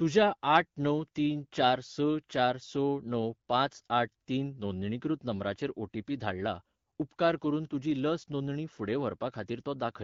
तुज्या आठ णव तीन चार स चार स णव पांच आठ तीन नोंदणीकृत क्रमांकाचेर ओटीपी धाडला, उपकार करून तुजी लस नोंदणी फुडें व्हरपा खातीर तो दाखय.